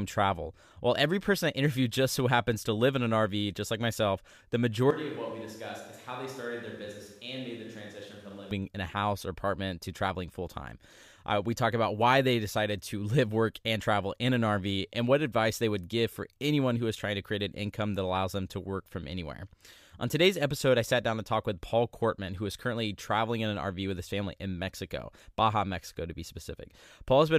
travel. While every person I interview just so happens to live in an RV, just like myself, the majority of what we discuss is how they started their business and made the transition from living in a house or apartment to traveling full time. Uh, we talk about why they decided to live, work, and travel in an RV and what advice they would give for anyone who is trying to create an income that allows them to work from anywhere. On today's episode, I sat down to talk with Paul Kortman, who is currently traveling in an RV with his family in Mexico, Baja, Mexico to be specific. Paul has been